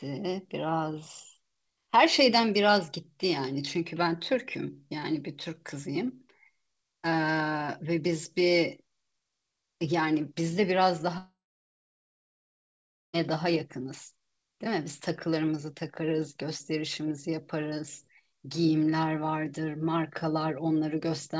gitti. Biraz her şeyden biraz gitti yani. Çünkü ben Türk'üm. Yani bir Türk kızıyım. Eee, ve biz bir Yani biz de biraz daha daha yakınız. Değil mi? Biz takılarımızı takarız, gösterişimizi yaparız. Giyimler vardır, markalar, onları göstermek